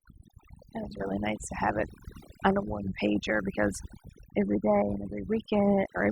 And it's really nice to have it on a one pager because every day and every weekend or